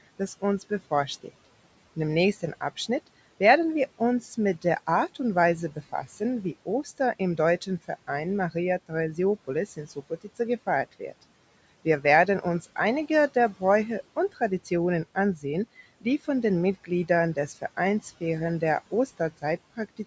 das uns bevorsteht. In dem nächsten Abschnitt werden wir uns mit der Art und Weise befassen, wie Oster im deutschen Verein Maria Theresiopoulos in Subotica gefeiert wird. Wir werden uns einige der Bräuche und Traditionen ansehen, die von den Mitgliedern des Vereins während der Osterzeit